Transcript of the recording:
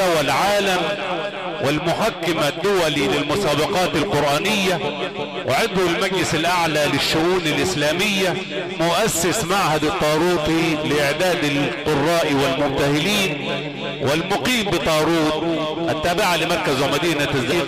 العالم والمحكم الدولي للمسابقات القرآنية وعضو المجلس الأعلى للشؤون الإسلامية ومؤسس معهد الطاروطي لإعداد القراء والمبتهلين والمقيم بطاروت التابعة لمركز ومدينة الزقازيق